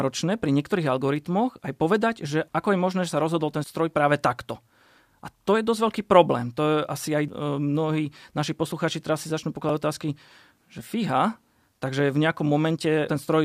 náročné pri niektorých algoritmoch aj povedať, že ako je možné, že sa rozhodol ten stroj práve takto. A to je dosť veľký problém. To je asi aj e, mnohí naši posluchači teraz si začnú pokladať otázky, že fíha, takže v nejakom momente ten stroj